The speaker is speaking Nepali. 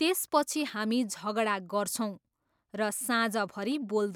त्यसपछि हामी झगडा गर्छौँ र साँझभरी